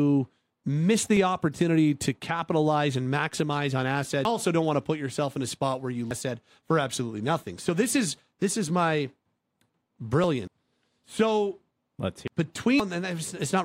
miss the opportunity to capitalize and maximize on assets also don't want to put yourself in a spot where you asset for absolutely nothing. So this is this is my brilliant So Let's hear. Between and then, it's not